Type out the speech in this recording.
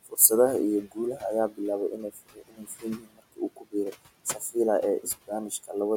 Fursadaha iyo guulaha ayaa bilaabay inay furan yihiin markii uu ku biiray Sevilla ee Isbaanishka lawadhi